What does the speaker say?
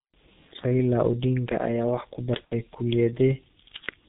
Raila Odinga ayaa wax ku bartay kulliyaddee